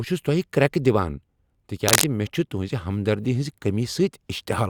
بہٕ چُھس تۄہہ كریٚكہٕ دِوان تکیاز مے٘ چُھ تہنٛزِ ہمدردی ہنٛز کٔمی سۭتۍ اشتعال